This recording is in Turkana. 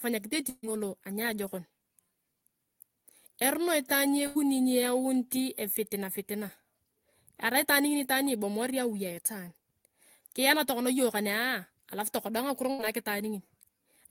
kifanyakis etic ngelo aniajekon. Erano itaan ni ebunuti eyaunuti fitina fitina. Arai itaan ngini ni ibomwari awi ataan. kiyan tokona iyong kanea, alu tokoda ngakiro nguna nak itaan ngini,